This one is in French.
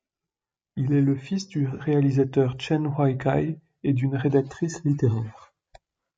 Il est le fils du réalisateur Chen Huaikai et d'une rédactrice littéraire.